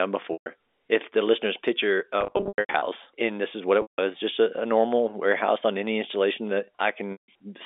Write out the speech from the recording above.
done before if the listeners picture a, a, warehouse, and this is what it was just a, a, normal warehouse on any installation that I can